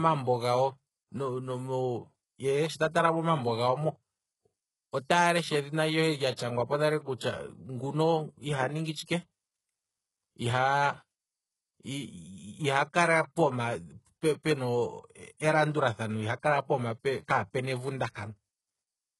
momambo gawo nomo, eeyeshi taa tala momambo gawo mo, otaa lesha edhina lyohe lya tshagwapo nale kutya nguno iha ningi tshike, ihaa, iha kala pooma pena elandulathano, iha kala pooma kapena evundakano,